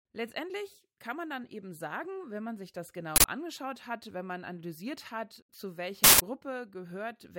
Letztendlich kann man dann eben sagen, wenn man sich das genau angeschaut hat, wenn man analysiert hat, zu welcher Gruppe gehört